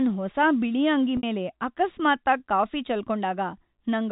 ನನ್ ಹೊಸ ಬಿಳಿ ಅಂಗಿ ಮೇಲೆ ಅಕಸ್ಮಾತ್ತಾಗಿ ಕಾಫಿ ಚೆಲ್ಕೊಂಡಾಗ ನಂಗ್